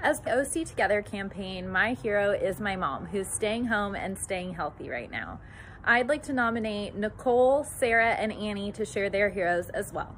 As part OC Together campaign, my hero is my mom, who's staying home and staying healthy right now. I'd like to nominate Nicole, Sarah, and Annie to share their heroes as well.